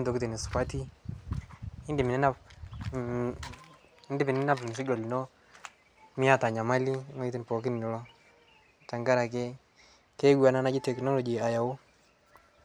ntokitin supatii indim ninap lmesigoo linoo miataa nyamalii tonghojitin pooki niloo tankarakee keewo anaa najii teknologii ayau